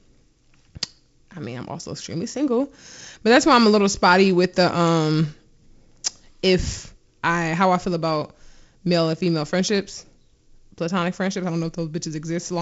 I mean, I'm also extremely single, but that's why I'm a little spotty with the um, if I how I feel about male and female friendships platonic friendships. I don't know if those bitches exist long